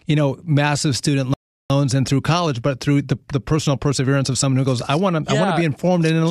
you know, massive student loans and through college, but through the, the personal perseverance of someone who goes, I want to yeah. I want to be informed and,